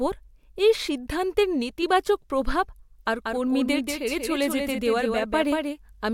ওপর এই সিদ্ধান্তের নেতিবাচক প্রভাব আর কর্মীদের ছেড়ে চলে যেতে দেওয়ার ব্যাপারে আমি